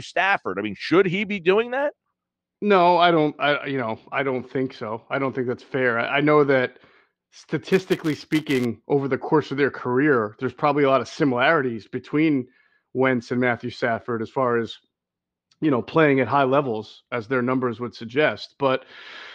Stafford. I mean, should he be doing that? No, I don't. I you know I don't think so. I don't think that's fair. I, I know that statistically speaking, over the course of their career, there's probably a lot of similarities between Wentz and Matthew Stafford as far as you know playing at high levels as their numbers would suggest, but.